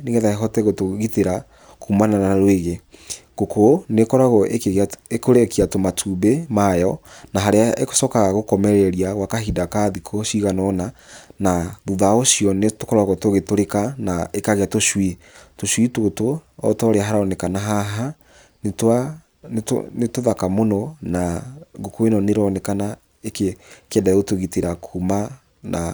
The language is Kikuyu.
nĩgetha ĩhote gũtũgitĩra kuumana na rwĩgĩ. Ngũkũ nĩ ĩkoragwo ĩkĩrekia tũmatumbĩ mayo na harĩa ĩcokaga gũkomereria gwa kahinda ka thikũ cigana ona na thutha ũcio nĩ tũkoragwo tũgĩtũrĩka na ĩkagĩa tũcui. Tũcui tũtũ o ta ũrĩa tũronekana haha nĩ tũthaka mũno na ngũkũ ĩno nĩ ĩronekana ĩkĩenda gũtũgitĩra kuumana na